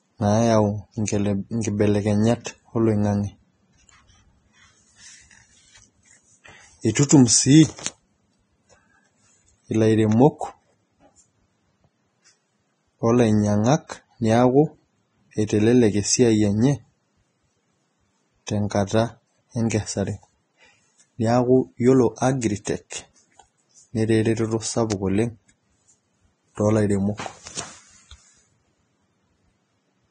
naayau nkibelekenyat oloing'ang'e itutium sii ilaremok olainyiang'ak neeku itelelek esiai enye tenkata enkesare. niaku yiolo agritech netaa eretoto sapuk oleng' too lairemok.